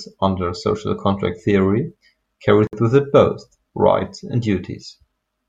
under social contract theory, carries with it both rights and duties.